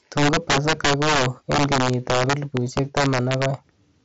tun ko pasaka ko au en kenyit ap elipusyek taman ak oeng